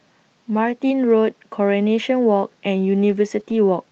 Martin Road Coronation Walk and University Walk